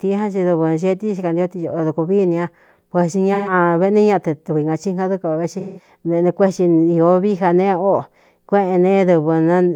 tīi ján chi dɨvɨ xe eti sikāntioti oꞌo dukuvii ne ña pues ñaꞌa veꞌni ñaꞌaevi gācinga dɨ́kɨ va veꞌxí vꞌne kuétsi īó vií ja nee óꞌo kuéꞌēn ne dɨvɨ